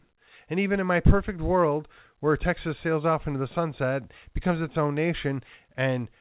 And even in my perfect world, where Texas sails off into the sunset, becomes its own nation, and